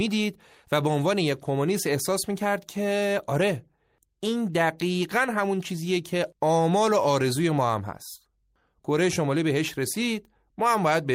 میدید و به عنوان یک کمونیست احساس میکرد که آره این دقیقا همون چیزیه که آمال و آرزوی ما هم هست. کره شمالی بهش رسید ما هم باید